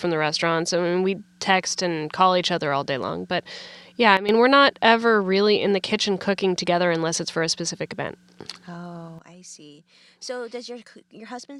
from the restaurants. I mean, we text and call each other all day long, but yeah, I mean, we're not ever really in the kitchen cooking together unless it's for a specific event. Oh, I see. So, does your your husband